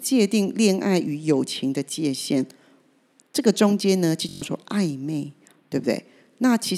界定恋爱与友情的界限？这个中间呢，就做暧昧，对不对？那其